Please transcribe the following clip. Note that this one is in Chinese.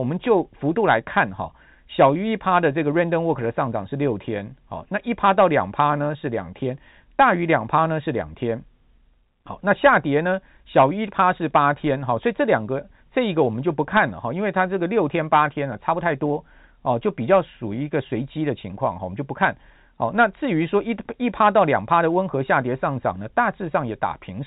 我们就幅度来看哈，小于一趴的这个 random walk 的上涨是六天好，那一趴到两趴呢是两天。大于两趴呢是两天，好，那下跌呢小于一趴是八天，好，所以这两个这一个我们就不看了哈，因为它这个六天八天啊差不太多哦，就比较属于一个随机的情况哈，我们就不看好，那至于说一一趴到两趴的温和下跌上涨呢，大致上也打平